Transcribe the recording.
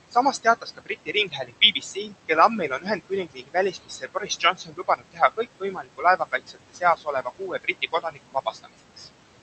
Sama teatas ka Briti ringhääling BBC, kelle andmeil on Ühendkuningriigi välisminister Boris Johnson lubanud teha kõik võimaliku laevakaitsjate seas oleva kuue Briti kodaniku vabastamiseks.